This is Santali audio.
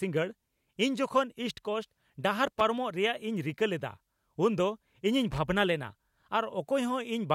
ᱥᱤᱸᱜᱟᱹᱲ ᱤᱧ ᱡᱚᱠᱷᱚᱱ ᱤᱥᱴ ᱠᱳᱥᱴ ᱰᱟᱦᱟᱨ ᱯᱟᱨᱚᱢᱚᱜ ᱨᱮᱭᱟᱜ ᱤᱧ ᱨᱤᱠᱟᱹ ᱞᱮᱫᱟ ᱩᱱᱫᱚ ᱤᱧᱤᱧ ᱵᱷᱟᱵᱽᱱᱟ ᱞᱮᱱᱟ ᱟᱨ ᱚᱠᱚᱭ ᱦᱚᱸ ᱤᱧ